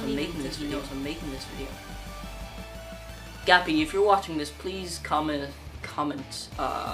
even think he knows I'm making this video. Gappy, if you're watching this, please comment. Comment. Uh.